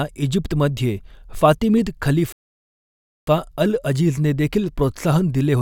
इजिप्तमध्ये फातिमिद खलीफा अल अजीझने देखील प्रोत्साहन दिले